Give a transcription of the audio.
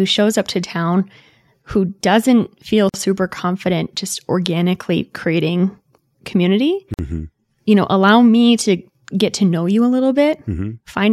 shows up to town who doesn't feel super confident just organically creating community, mm-hmm. you know, allow me to get to know you a little bit, mm-hmm. find